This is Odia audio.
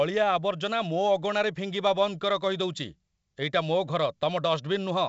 ଅଳିଆଆବର୍ଜନା ମୋ ଅଗଣାରେ ଫିଙ୍ଗିବା ବନ୍ଦ କର, କହିଦଉଚି । ଏଇଟା ମୋ' ଘର, ତମ ଡଷ୍ଟବିନ୍‌ ନୁହଁ!